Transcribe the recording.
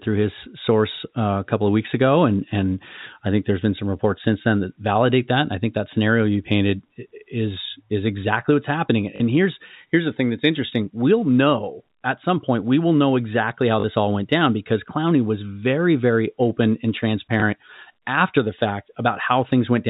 through his source uh, a couple of weeks ago. And, and I think there's been some reports since then that validate that. And I think that scenario you painted is, is exactly what's happening. And here's, here's the thing that's interesting. We'll know at some point we will know exactly how this all went down because Clowney was very, very open and transparent after the fact about how things went